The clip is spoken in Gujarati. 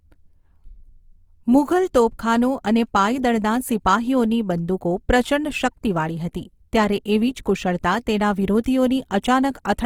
મુઘલ તોપખાનું અને પાયદળના સિપાહીઓની બંદૂકો પ્રચંડ શક્તિવાળી હતી ત્યારે એવી જ કુશળતા તેના વિરોધીઓની અચાનક